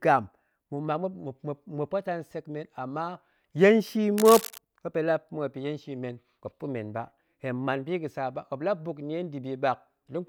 ma̱ma muop, muop muop, puat a nsek men ama enshi muop, muop nde la pa̱ muop yenshi men, muop pa̱ men ba, hen man bi ga̱sa ba muop la buk nie nda̱bi ɓak, muop nong